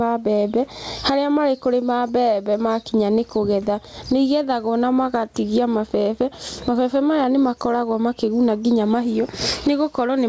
mbembe, harĩa marĩ kũrĩma mbembe na makinya nĩ kũgetha nĩigethagwo na magatigia mabebe. Mabebe maya nĩmakoragwo makĩguna ngina mahiũ nĩgũkorwo nĩgũkorwo nĩ